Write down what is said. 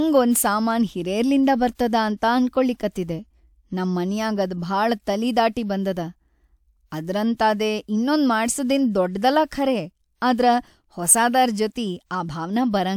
ನಂಗ್‌ ಒಂದ್‌ ಸಾಮಾನ್‌ ಹಿರೇರ್ಲಿಂದ ಬರ್ತದ ಅಂತ ಅನ್ಕೊಳಿಕತ್ತಿದೆ, ನಂ ಮನ್ಯಾಗ್‌ ಅದ್‌ ಭಾಳ ತಲಿ ದಾಟಿ ಬಂದದ. ಅದ್ರಂತಾದೇ ಇನ್ನೊಂದ್‌ ಮಾಡ್ಸದೇನ್‌ ದೊಡ್ದಲ್ಲಾ ಖರೇ ಆದ್ರ ಹೊಸಾದರ್‌ ಜೊತಿ ಆ ಭಾವನಾ